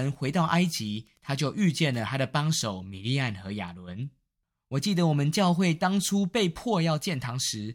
回到埃及，他就遇见了他的帮手米利安和亚伦。我记得我们教会当初被迫要建堂时，